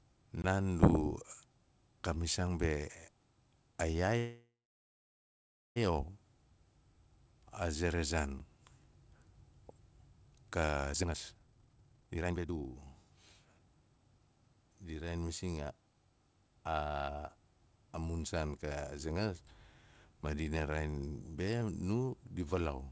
naan du, ka misaang mbe a yaai o ga ze ra zaan ka zangas, di raain be du, di raain mbe o a, mun saan kaa zangas, dina raain mbe nu, di valaau